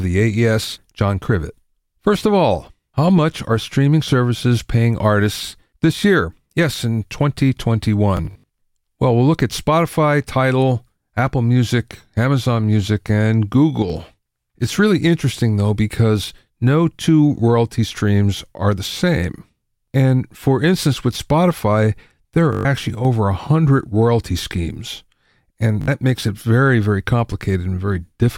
the AES, John Krivit. First of all, how much are streaming services paying artists this year? Yes, in 2021. Well, we'll look at Spotify, Tidal, Apple Music, Amazon Music, and Google. It's really interesting, though, because no two royalty streams are the same. And for instance, with Spotify, there are actually over 100 royalty schemes. And that makes it very, very complicated and very